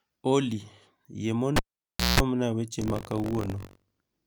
Olly yie mondo isomna weche ma kawuono